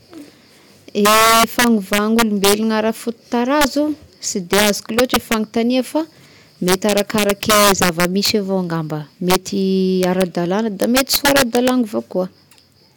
Eh fagnovà olombelogna ara-fototarazo sy de azoko loatra fagnotania fa mety arakarake zavamisy avao ngamba, mety ara-dalagna de mety sy ara-dalana avao koa.